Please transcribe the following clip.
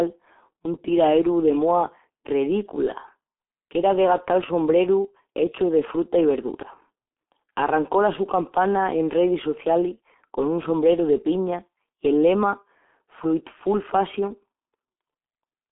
un tiraeru de moa redícula, qu'era de gastal sombrerus hechus de fruta i verdura. Arrancó la su campana en redis socialis con un sombreru de piña i el lema "Fruitful fashion".